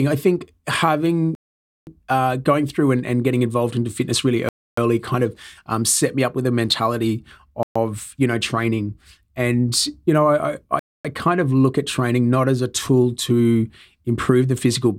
I think having uh, going through and, and getting involved into fitness really early kind of um, set me up with a mentality of you know training, and you know I, I kind of look at training not as a tool to improve the physical